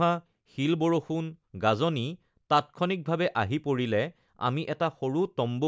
শিল-বৰষুণ, গাজনি তাৎক্ষণিকভাৱে আহি পৰিলে আমি এটা সৰু তম্বু